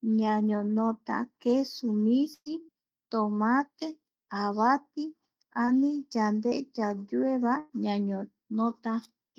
ñañonota kesu misi, tomate avati ani yande yayue va ñañonota